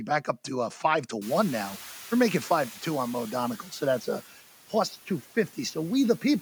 back up to uh, five to one now. We're making five to two on Mo Donegal, so that's a plus two fifty. So We the People,